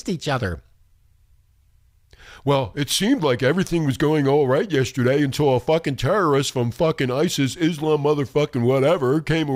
each other. Well, it seemed like everything was going all right yesterday until a fucking terrorist from fucking ISIS, Islam, motherfucking whatever, came